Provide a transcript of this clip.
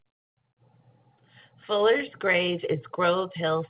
Fuller's grave is Grove Hill